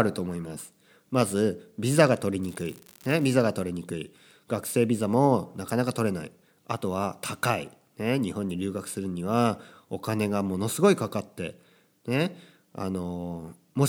ると思います。まずビザが取りにくい、ね、ビザが取りにくい学生ビザもなかなか取れないあとは高い、ね、日本に留学するにはお金がものすごいかかって、ね、あのも